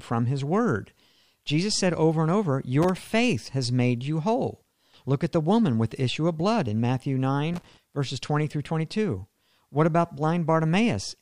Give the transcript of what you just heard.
from his word. Jesus said over and over, Your faith has made you whole. Look at the woman with the issue of blood in Matthew 9, verses 20 through 22. What about blind Bartimaeus